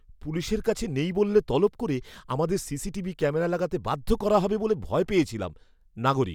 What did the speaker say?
পুলিশের কাছে নেই বললে তলব করে আমাদের সিসিটিভি ক্যামেরা লাগাতে বাধ্য করা হবে বলে ভয় পেয়েছিলাম। নাগরিক